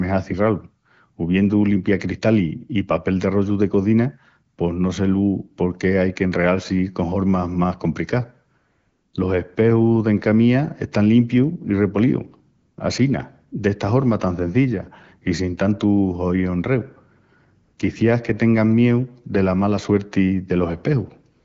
me hazi ralu. Uviendu limpiacristalis i papel de rollu de cozina pos no sé lu por qué ai qu'enreal-si con hormas más compricás. Los espejus d'encá mía están limpius i repolíus assina d'esta horma tan cenzilla i sin tantu hoíu enreu. Quiciás que tengan mieu dela mala suerti delos espejus!